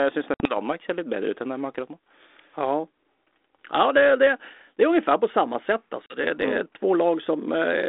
jeg syns Danmark ser litt bedre ut enn dem akkurat nå. Ja, Ja, det, det, det, är ungefär på samma sätt. Alltså. Det, det är mm. två lag som är